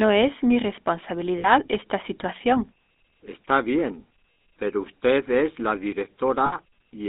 No es mi responsabilidad esta situación. Está bien, pero usted es la directora y